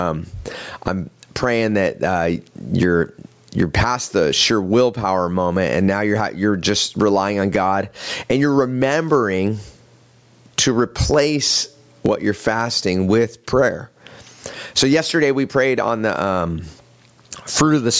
um, I'm praying that uh, you're you're past the sheer willpower moment and now you're you're just relying on God and you're remembering to replace what you're fasting with prayer. So yesterday we prayed on the um, fruit of the